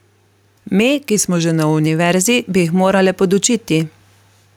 Me, ki smo že na univerzi, bi jih morale podučiti.